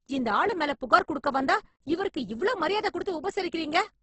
இந்த ஆளு மேல புகார் குடுக்க வந்தா, இவருக்கு இவ்ளோ மரியாதை கொடுத்து உபசரிக்கறீங்க...